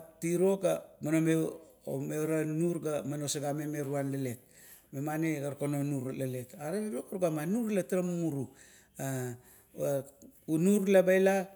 tiro ga mime omai nur ga ogagameng me toruan lelet. Memani karukan o nur lelet are tiro, tugama nur la tara mumuru. nur la baila